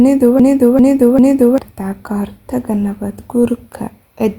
kartaa ka hortagga nabaad-guurka ciidda.